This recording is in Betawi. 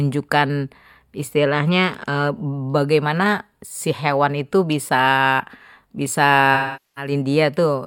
menunjukkan istilahnya bagaimana si hewan itu bisa, bisa dia tuh